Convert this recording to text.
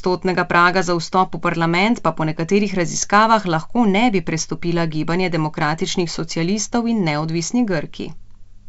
Triodstotnega praga za vstop v parlament pa po nekaterih raziskavah lahko ne bi prestopila Gibanje demokratičnih socialistov in Neodvisni Grki.